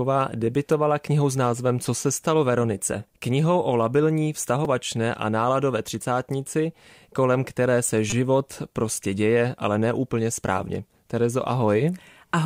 debitovala knihou s názvem Co se stalo Veronice. Knihou o labilní, vztahovačné a náladové třicátnici, kolem které se život prostě děje, ale ne úplně správně. Terezo, ahoj.